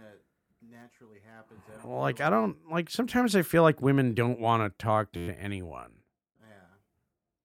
that naturally happens. I well, like I don't like. Sometimes I feel like women don't want to talk to anyone. Yeah.